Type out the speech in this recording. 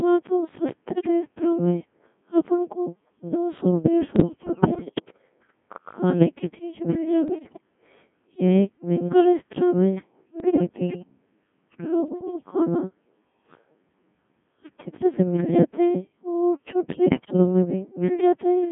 वहां पर सस्ते रेस्त्रो में तो सौ डेढ़सो रुपए में खाने की चीज मिल जावे यह महंगा रेस्त्रां में वीआइपी लोगों को खाना अच्छी तरह से मिल जाता हे। और छोटे रेस्त्रां में भी मिल जाता हे